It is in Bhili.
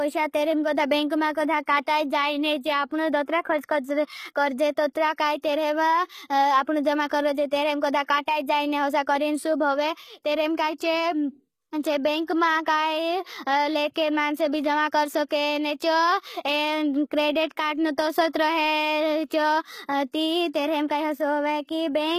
पोशा तेरेम कदा बेंक मां कदा काटाई जाएने चे। आपनो दोत्रा करजे तोत्रा काई तेरेम आपनो जमारो तेरेम कदा काटाई जाएने होसा करें। सुब होवे तेरेम काई चे बेंक मां काई लेके मां से भी जमार कर सकेने। चो क्रेड़ेट कार्ड नो तो सत्र है। चो तेरेम काई होसा होवे की बेंक